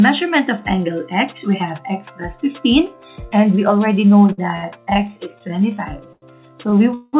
measurement of angle x, we have x plus 15, and we already know that x is 25. So we will